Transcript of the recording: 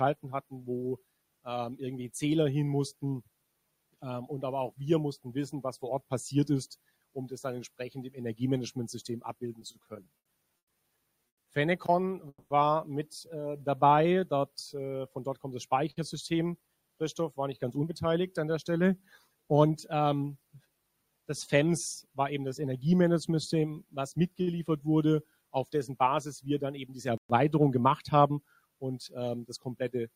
beschalten hatten, wo ähm, irgendwie Zähler hin mussten. Ähm, und aber auch wir mussten wissen, was vor Ort passiert ist, um das dann entsprechend im Energiemanagementsystem abbilden zu können. Fennecon war mit äh, dabei. Dort, äh, von dort kommt das Speichersystem. Christoph war nicht ganz unbeteiligt an der Stelle. Und ähm, das FEMS war eben das Energiemanagementsystem, was mitgeliefert wurde, auf dessen Basis wir dann eben diese Erweiterung gemacht haben und ähm, das komplette